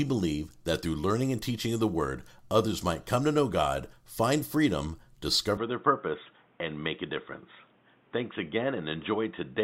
believe that through learning and teaching of the word, others might come to know God, find freedom, discover their purpose, and make a difference. Thanks again and enjoy today's